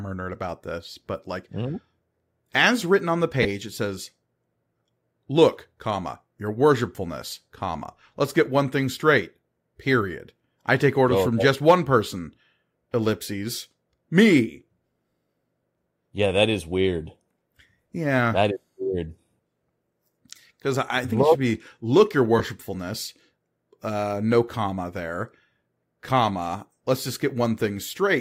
nerd about this, but like mm-hmm. as written on the page, it says, "Look, comma your worshipfulness, comma let's get one thing straight." Period. I take orders from just one person. Ellipses. Me. Yeah, that is weird. Yeah. That is weird. Because I think look. it should be look your worshipfulness, uh, no comma there, comma. Let's just get one thing straight,